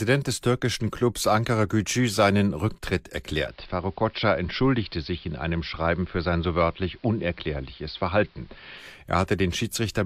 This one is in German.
Präsident des türkischen Clubs Ankara Gücü seinen Rücktritt erklärt. Faruk entschuldigte sich in einem Schreiben für sein so wörtlich unerklärliches Verhalten. Er hatte den Schiedsrichter